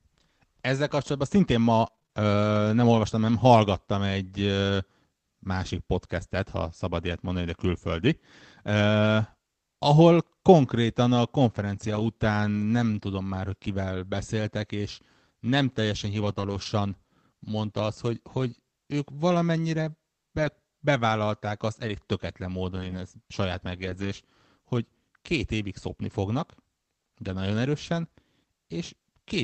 Ezzel kapcsolatban szintén ma ö, nem olvastam, nem hallgattam egy ö, másik podcastet, ha szabad ilyet mondani, de külföldi, ö, ahol konkrétan a konferencia után nem tudom már, hogy kivel beszéltek, és nem teljesen hivatalosan mondta az, hogy, hogy ők valamennyire be, bevállalták azt elég töketlen módon, én ez saját megjegyzés, hogy két évig szopni fognak, de nagyon erősen, és két